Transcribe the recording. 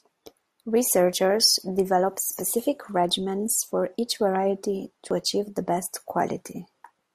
Researchers develop specific regimens for each variety to achieve the best quality.